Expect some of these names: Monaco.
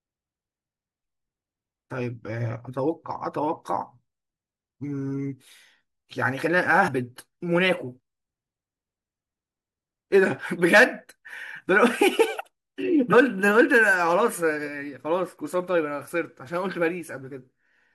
طيب آه، اتوقع اتوقع مم، يعني خلينا اهبد موناكو ايه ده بجد ده انا ده قلت ده انا قلت أنا خلاص آه، خلاص كوسام طيب انا خسرت عشان قلت باريس قبل كده